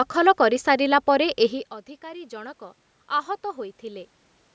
ଦଖଲ କରିସାରିଲା ପରେ ଏହି ଅଧିକାରୀ ଜଣକ ଆହତ ହୋଇଥିଲେ ।